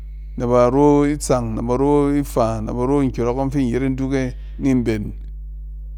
Nɛ bar o itsang, na ba ro ifa, na bar o nkyↄrↄk ↄng fi in yet nduk e ni mben.